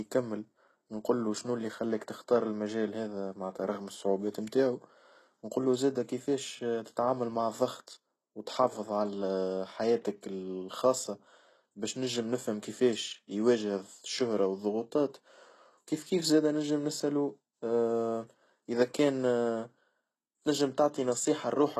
يكمل، نقولو شنو اللي خلاك تختار المجال هذا معنتها رغم الصعوبات متاعو، نقولو زادة كيفيش تتعامل مع ضغط وتحافظ على حياتك الخاصة، باش نجم نفهم كيفيش يواجه الشهرة والظغوطات، كيف كيف زادة نجي نسأله إذا كان نجم تعطي نصيحة لروحك